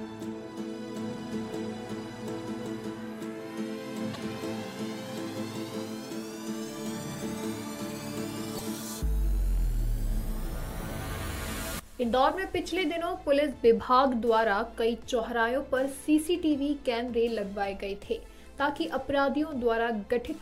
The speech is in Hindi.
इंदौर में पिछले दिनों पुलिस विभाग द्वारा कई चौहरायों पर सीसीटीवी कैमरे लगवाए गए थे ताकि अपराधियों द्वारा गठित